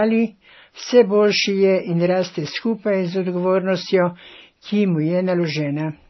"Vse boljši je in raste skupaj z odgovornostjo, ki mu je naložena.